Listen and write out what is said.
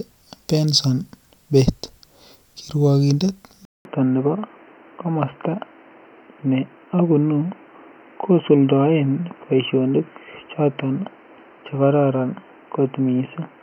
Benson Bett. Kiruakindet nebo komosto neabunu kosuldaen boisionik choton chekororon kot missing,